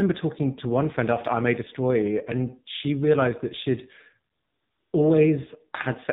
talking to one friend after I May Destroy You, and she realized that she'd always had